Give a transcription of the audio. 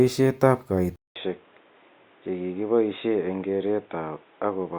boishet ab kaitoshek chekikiboishe eng keret akobo